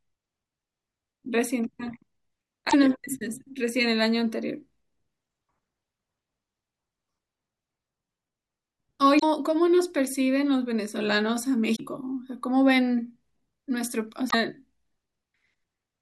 recién, unos meses, recién el año anterior. Oye, cómo, cómo nos perciben los venezolanos a México? O sea, ¿cómo ven nuestro, o sea,